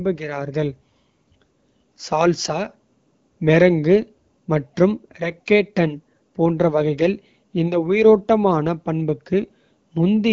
விரும்புகிறார்கள் salsa merengue மற்றும் reggaeton. போன்ற வகைகள் இந்த உயிரோட்டமான பண்புக்கு. முக்கிய